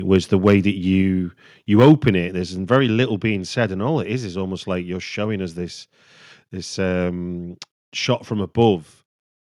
was the way that you you open it. There's very little being said, and all it is is almost like you're showing us this this um, shot from above,